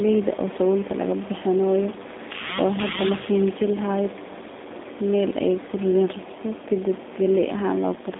galeyda oo sabuulka laga bixinaayo, kadib lakarsan